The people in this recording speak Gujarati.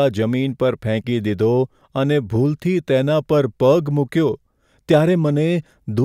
જમીન પર ફેંકી દીધો અને ભૂલથી તેના પર પગ મૂક્યો ત્યારે મને